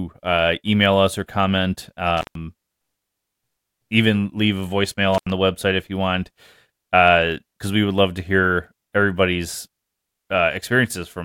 uh, email us or comment. Um, even leave a voicemail the website if you want because uh, we would love to hear everybody's uh, experiences from